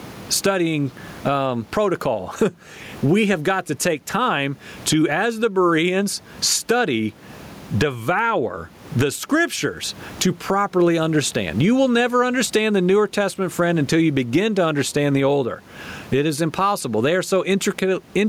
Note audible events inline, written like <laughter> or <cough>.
studying um, protocol. <laughs> we have got to take time to, as the Bereans, study, devour the scriptures to properly understand. You will never understand the Newer Testament, friend, until you begin to understand the older. It is impossible. They are so intricate,